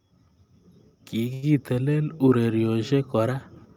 Kikitelel urerioshek kora